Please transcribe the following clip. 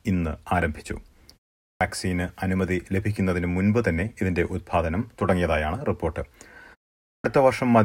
ഇന്ന് ആരംഭിച്ചു വാക്സിന് അനുമതി ലഭിക്കുന്നതിന് മുൻപ് തന്നെ ഇതിന്റെ ഉത്പാദനം തുടങ്ങിയതായാണ് റിപ്പോർട്ട് അടുത്ത വർഷം